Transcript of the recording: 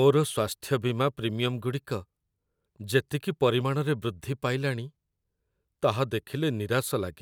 ମୋର ସ୍ୱାସ୍ଥ୍ୟ ବୀମା ପ୍ରିମିୟମଗୁଡ଼ିକ ଯେତିକି ପରିମାଣରେ ବୃଦ୍ଧି ପାଇଲାଣି, ତାହା ଦେଖିଲେ ନିରାଶ ଲାଗେ।